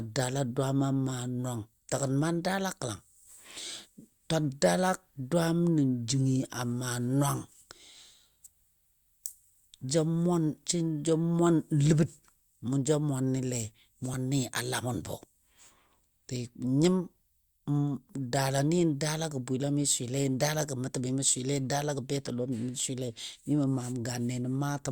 daala dwaamɔ a maa nwang təgən mə daala kəlang. Twa daala dwaam nən jəngɨ a maa nwang, ja mwan sai ja mwan n ləbər mou ja mwanɨle mwani a lamʊn bɔ. Be nyim n daalani daalagɔ bwɨlami swɨlei, daalagɔ mə təmi mə swɨlei, daalagɔ betəlɔmi swɨlei. Mi mə maam gaan de nə maatəm